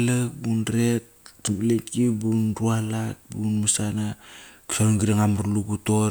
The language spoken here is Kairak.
undret samat lekti bun drualat, bun masana. Sa ron-gri nguamat lugut toqori.